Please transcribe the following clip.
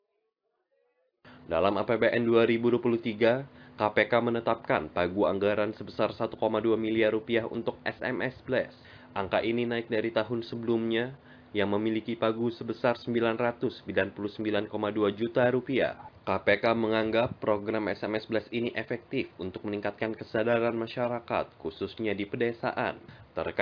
Dalam APBN 2023, KPK menetapkan pagu anggaran sebesar 1,2 miliar rupiah untuk SMS Plus. Angka ini naik dari tahun sebelumnya yang memiliki pagu sebesar 999,2 juta rupiah. KPK menganggap program SMS Blast ini efektif untuk meningkatkan kesadaran masyarakat, khususnya di pedesaan. Terkait